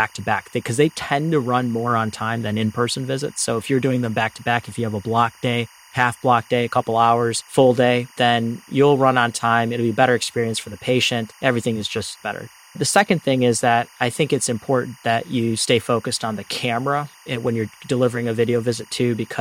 to back because they tend to run more on time than in person visits. So if you're doing them back to back, if you have a block day, half block day, a couple hours, full day, then you'll run on time. It'll be a better experience for the patient. Everything is just better. The second thing is that I think it's important that you stay focused on the camera eh, when you're delivering a video visit too, because